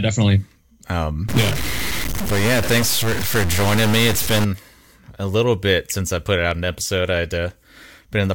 definitely. Um Yeah. But yeah, thanks for for joining me. It's been a little bit since I put out an episode. I'd uh, been in the